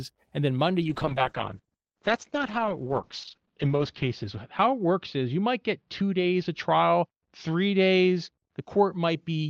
and then Monday you come back on. That's not how it works in most cases. How it works is you might get two days of trial, three days. The court might be